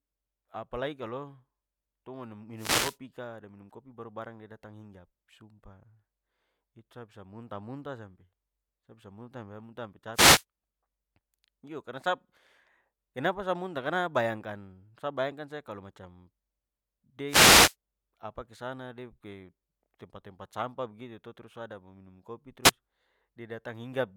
apalagi kalo tong minum minum kopi ka ada minum kopi- baru barang de datang hinggap. Sumpah, itu sa bisa muntah muntah sampe sa bisa muntah sampe- sa muntah sampe cape. Iyo, karna sa kenapa sa muntah? Karna sa bayangkan sa bayangkan- saja kalo macam de apa kesana de ke tempat-tempat sampah begitu to, trus sa ada mo minum kopi, trus de datang hinggap